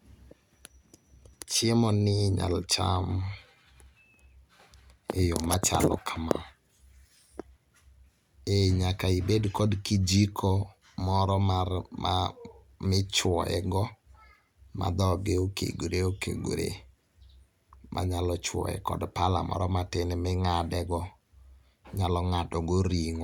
Chiemo ni inyalo cham e yoo machalo kama : nyaka ibed kod kijiko moro mar ma michuoye go ma dhoge okegore okegore manyalo chuoye kod pala moro matin ming'ade go, inyalo ng'ado go ring'o